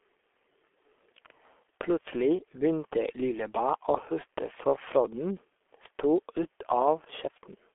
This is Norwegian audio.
Plutselig begynte Lillebæ å hoste så fråden stod ut av kjeften.